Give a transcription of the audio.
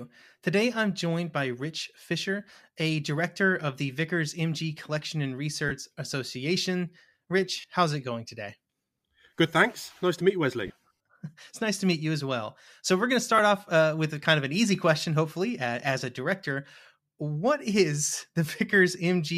Today, I'm joined by Rich Fisher, a director of the Vickers MG Collection and Research Association. Rich, how's it going today? Good, thanks. Nice to meet you, Wesley. It's nice to meet you as well. So, we're going to start off uh, with a kind of an easy question, hopefully, uh, as a director. What is the Vickers MG